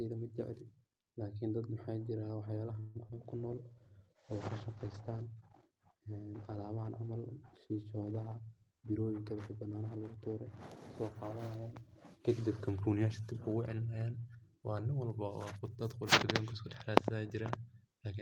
majeecli iklni waxajerah waxyalhan oo dhan kunol oo kashqeystan , alabahan caml xashee iyo shodaha caml bananaha lagu tuuroh, Aya soqathanaya kadib company yasha ayu deeb ugu celinya wa nin walba oo iskadaxraysathoh Aya jirah iklni